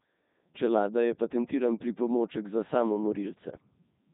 Čelada je patentiran pripomoček za samomorilce.